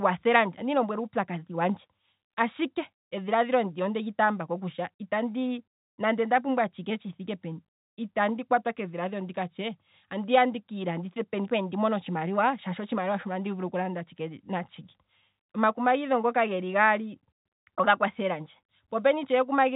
kwathelandje, andi mulombwele uupyakadhi wandje, ashike edhilaadhilo ndiya ondeli taambako kutya nande onda pumbwa tshike tshi thike peni, ihandi kwatwa kedhilaadhilo ndiya nditshe, andiya ndiki landithe peni peni ndi mone otshimaliwa shaashi othsimaliwa shono andi vulu okulanda tshike natshike, omaku magidho ngoka geli gaali, oga kwathelandje, po opena itshewe ekumagidho